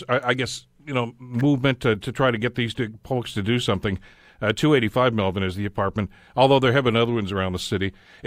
I-, I guess, you know, movement to, to try to get these folks to do something. Uh, 285 Melvin is the apartment, although there have been other ones around the city.